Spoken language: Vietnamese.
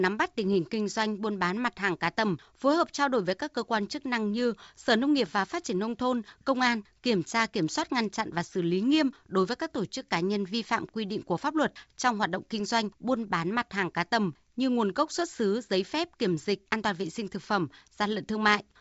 nắm bắt tình hình kinh doanh buôn bán mặt hàng cá tầm, phối hợp trao đổi với các cơ quan chức năng như Sở Nông nghiệp và Phát triển nông thôn, công an, kiểm tra kiểm soát ngăn chặn và xử lý nghiêm đối với các tổ chức cá nhân vi phạm quy định của pháp luật trong hoạt động kinh doanh buôn bán mặt hàng cá tầm như nguồn gốc xuất xứ, giấy phép kiểm dịch, an toàn vệ sinh thực phẩm, gian lận thương mại.